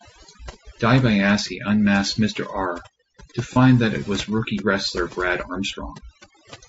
Dibiase unmasked Mr R to find that it was rookie wrestler Brad Armstrong.